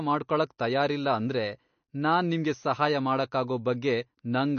ಮಾಡ್ಕೊಳಕ್ ತಯಾರಿಲ್ಲ ಅಂದ್ರೆ ನಾನ್ ನಿಮ್ಗೆ ಸಹಾಯ ಮಾಡಕ್ಕಾಗೋ ಬಗ್ಗೆ